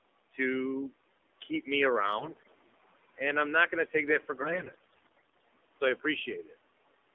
to keep me around, and I'm not going to take that for granted. So I appreciate it.